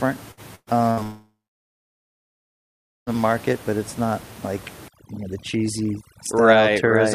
different. Um, market, but it's not like you know the cheesy style right, tourism right. market